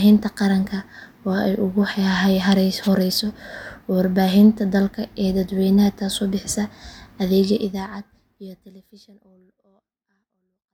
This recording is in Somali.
qaranka oo ay ugu horeyso warbaahinta dalka ee dadweynaha taasoo bixisa adeegyo idaacad iyo telefishin ah oo luqado